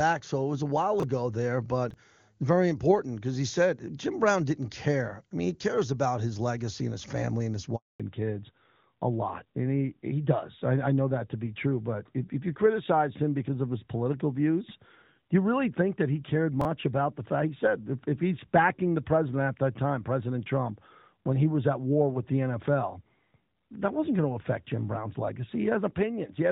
back, so it was a while ago there, but very important because he said Jim Brown didn't care. I mean, he cares about his legacy and his family and his and kids a lot, and he he does. I, I know that to be true. But if, if you criticized him because of his political views, do you really think that he cared much about the fact? He said if, if he's backing the president at that time, President Trump, when he was at war with the NFL, that wasn't going to affect Jim Brown's legacy. He had opinions. He had